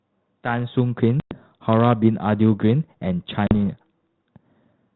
Tan Soo Khoon Harun Bin Abdul Ghani and Chua Nam